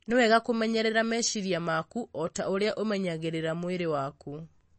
Nĩ wega kũmenyerera meciria maku o ta ũrĩa ũmenyagĩrĩra mwĩrĩ waku.